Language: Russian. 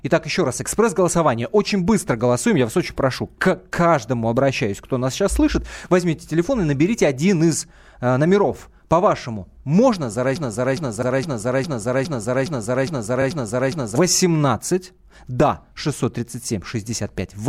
Итак, еще раз, экспресс-голосование. Очень быстро голосуем, я вас очень прошу. К каждому обращаюсь, кто нас сейчас слышит. Возьмите телефон и наберите один из э, номеров. По-вашему, можно заразиться 18 да, 637, 65,